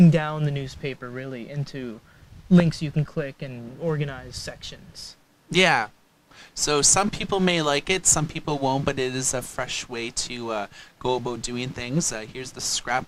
down the newspaper really into links you can click and organize sections. Yeah. So some people may like it, some people won't, but it is a fresh way to uh, go about doing things. Uh, here's the scrapbook